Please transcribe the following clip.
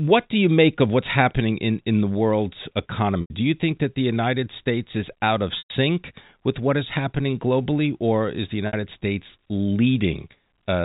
what do you make of what's happening in, in the world's economy? Do you think that the United States is out of sync with what is happening globally, or is the United States leading